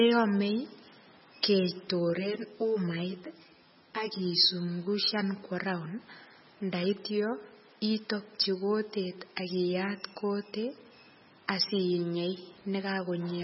keome ketore en umait ak kisungushan kwo raond ndaityo itokyi kutit ak iyat kutit asinyei nekakonyeogis